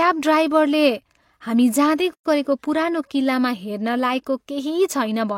cab ड्राइभरले हामी जाँदै गरेको पुरानो किल्लामा हेर्न लायकको केही छैन